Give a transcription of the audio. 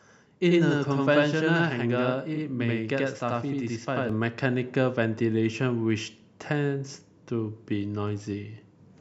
in a conventional hangar it may gets stuffy despite the mechanical ventilation which tends to be noisy